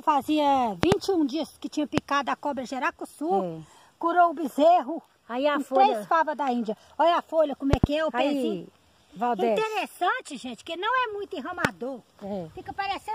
fazia 21 dias que tinha picado a cobra Jeracuçu. É. Curou o bezerro. Aí a folha. Três favas da Índia. Olha a folha, como é que é o pezinho. Interessante, gente, que não é muito enramador. É. Fica parecendo